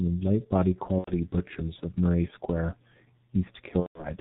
from Lightbody Quality Butchers of Murray Square, East Kilbride.